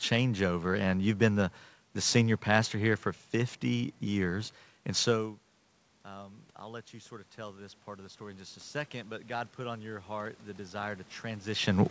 changeover, and you've been the the senior pastor here for 50 years, and so. Um, I'll let you sort of tell this part of the story in just a second, but God put on your heart the desire to transition